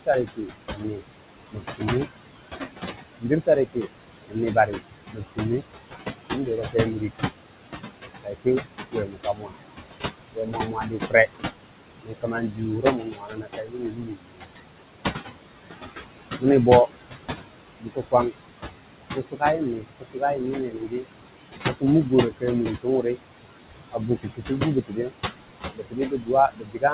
nyi tarə kə mən nibarə nbera kaltyamun kə weemu ka mwaa a di fəre mən kəmma ji murə mu nuwa nən kai me mən nu ləmmangngi mə bo tə mukgora kaitayamuri tən wurə, a buk kə kətə buu bətəbənəng bə ləggang